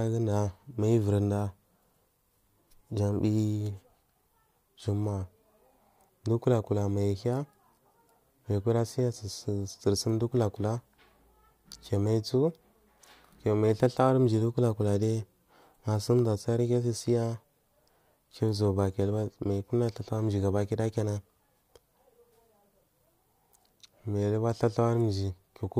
diyya mayu uvirida jari viyi jum maa du kula kula mai ahiya mai kura suya sursum du kula kula giya a maisu ja mai ata tawari juyidu a maisu ja mai ata tawari juyidu kulakula deyi ma sun dowu atarigiya asi suye giya usuwabaa gaya aba tawariciyi gabakidaya ke nan maja aruga tatawariciyi gaya a